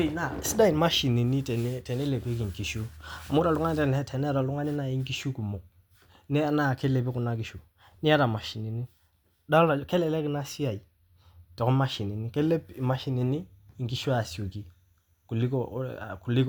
naa esiadai imashinini teneilepieki inkishu, amu ore oltungani teneeta ltungani naii inkishu kumok, neya naa kelepi kuna kishu, nieta imashinini, idolita naa kelelek ina siaai to imshinini, kelep imashinini inkishu asioki kuliko